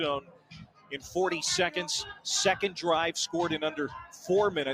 zone in 40 seconds. Second drive scored in under four